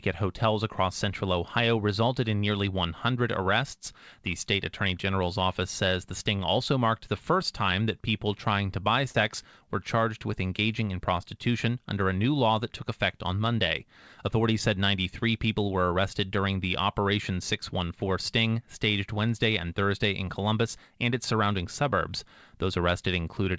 at hotels across central Ohio resulted in nearly 100 arrests. The state attorney general's office says the sting also marked the first time that people trying to buy sex were charged with engaging in prostitution under a new law that took effect on Monday. Authorities said 93 people were arrested during the Operation 614 sting staged Wednesday and Thursday in Columbus and its surrounding suburbs. Those arrested included